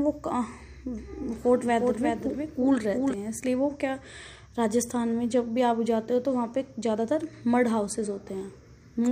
वो hot weather में cool रहते हैं इसलिए वो क्या राजस्थान में जब भी आप जाते हो तो वहाँ पे ज़्यादातर मड हाउसेस होते हैं